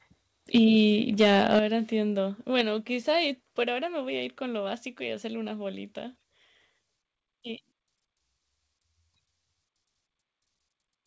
y ya, ahora entiendo. Bueno, quizá y- por ahora me voy a ir con lo básico y hacerle unas bolitas. Y